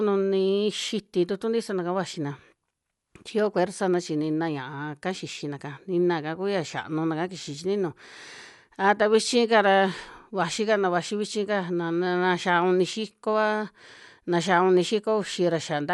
nuni iin xiti tu'utu tisona'ka vaxina, chi yo kuersana chi nina ña'aka xixina'ka ninaka kuya xianuna'ka kixi chi ninu, a ta vichi ka ra vaxi kana, vaxi vichika na'na xia uni xiko'va, na xia uni xiko uxi ra xia nta